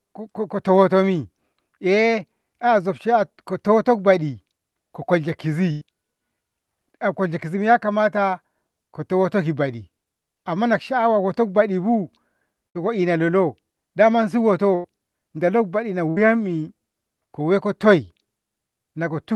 ko kote wutami ehzabshe ko kote wuto baɗi ko kolshe kizi, akolshe kizimiya kamaka towuto ki beɗi amma na sha'awa wuto baɗibu, to ko ina lolo? damashi wuto baɗi lolo baɗi in wuyanni kawai kotoi, nako